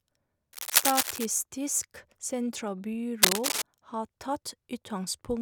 Statistisk sentralbyrå har tatt utgangspunkt